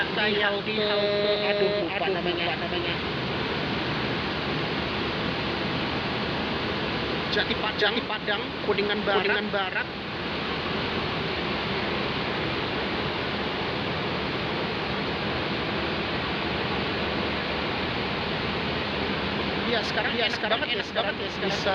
kayak di halte aduh lupa namanya Jati Padang Kuningan Barat ya sekarang enak banget ya sekarang